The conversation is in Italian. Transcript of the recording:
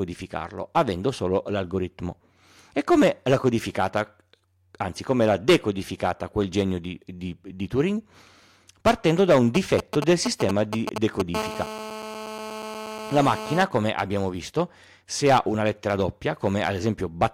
decodificarlo, avendo solo l'algoritmo. E come l'ha codificata, anzi come l'ha decodificata quel genio di, di, di Turing? partendo da un difetto del sistema di decodifica. La macchina, come abbiamo visto, se ha una lettera doppia, come ad esempio